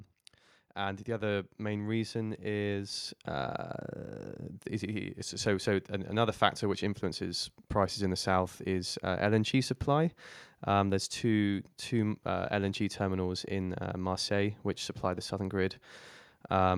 and the other main reason is, uh, is, is so so an, another factor which influences prices in the south is uh, LNG supply. Um, there's two two uh, LNG terminals in uh, Marseille which supply the southern grid, um,